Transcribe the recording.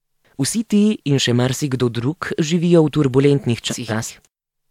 Vsi ti in še marsikdo drug živijo v turbulentnih časih.